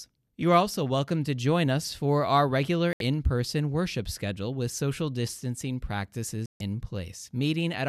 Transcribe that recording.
You are also welcome to join us for our regular in person worship schedule with social distancing practices in place, meeting at